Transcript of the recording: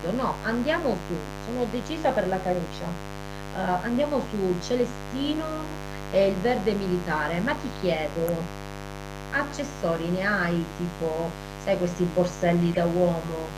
No, andiamo su, sono decisa per la camicia. Eh, andiamo sul celestino e il verde militare. Ma ti chiedo, accessori ne hai? Tipo, sai, questi borselli da uomo?